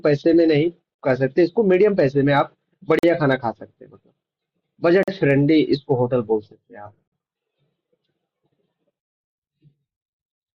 पैसे में नहीं कर सकते इसको मीडियम पैसे में आप बढ़िया खाना खा सकते हैं मतलब बजट फ्रेंडली इसको होटल बोल सकते हैं आप